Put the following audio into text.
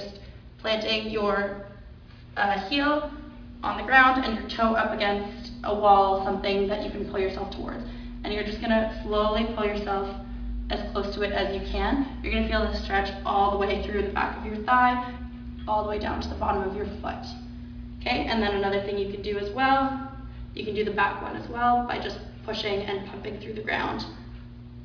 just planting your uh, heel on the ground and your toe up against a wall, something that you can pull yourself towards. And you're just gonna slowly pull yourself as close to it as you can. You're gonna feel the stretch all the way through the back of your thigh, all the way down to the bottom of your foot. Okay, and then another thing you can do as well, you can do the back one as well by just pushing and pumping through the ground.